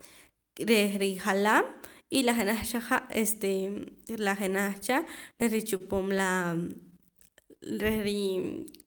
kiq'ab' reh rijalam y la jenaj cha ja' este la jenaj cha reh richupum laa reh rii